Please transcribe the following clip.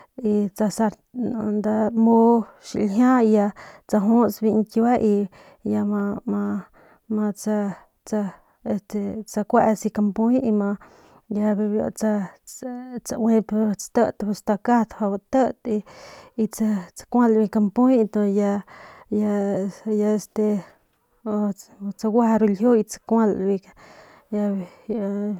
nda mu xiljia ya tsajuts biu ñkie y ya ma ma ya ma tsa tsa tsa tsakuets biu kampuy ya biu ma tsauip ru stakat mjau batit y tsakual biu kampuy y ya este ma tsagueje biu ljiu y tsakual